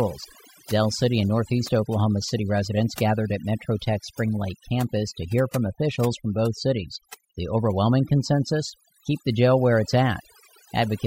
schools. Del City and Northeast Oklahoma City residents gathered at Metro Tech Spring Lake campus to hear from officials from both cities. The overwhelming consensus keep the jail where it's at. Advocates